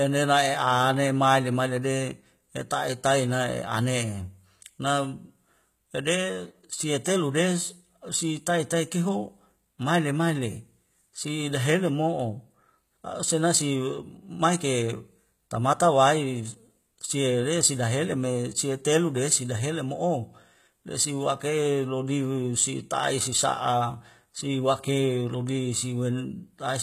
e nena'e ane maja maja de eta'e taina e ane laum dede siatelu des si tai tai keho male male si daheno mo'o a'u senasi maike tamata wai sia re si dahelem e sia telu dehesi dahele mo'o la siwaka'e lodi wiu si tai si sa'a. siwake lodi siwai walelai